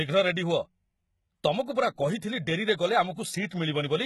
ଶୀଘ୍ର ରେଡି ହୁଅ! ତମକୁ ପରା କହିଥିଲି ଡେରିରେ ଗଲେ ଆମକୁ ସିଟ୍ ମିଳିବନି ବୋଲି!